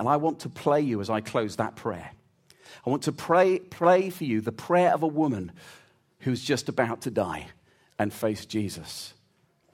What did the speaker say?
And I want to play you as I close that prayer. I want to pray, pray for you the prayer of a woman who's just about to die and face Jesus.